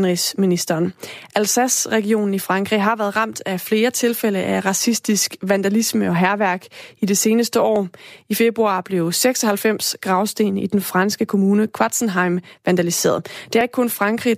indrigsministeren. Alsace-regionen i Frankrig har været ramt af flere tilfælde af racistisk vandalisme og herværk i det seneste år. I februar blev 96 gravsten i den franske kommune Quatzenheim vandaliseret. Det er ikke kun Frankrig,